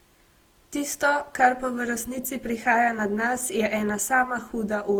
Tisto, kar pa v resnici prihaja nad nas, je ena sama huda